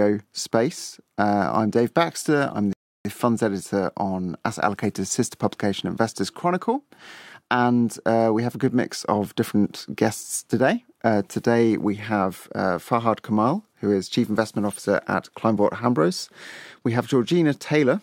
space. Uh, I'm Dave Baxter. I'm the funds editor on Asset Allocators' sister publication, Investors Chronicle. And uh, we have a good mix of different guests today. Uh, today, we have uh, Fahad Kamal, who is Chief Investment Officer at Kleinwort Hambros. We have Georgina Taylor,